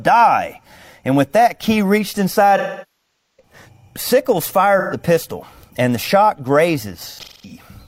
die. And with that, Key reached inside Sickles fires the pistol, and the shot grazes Key.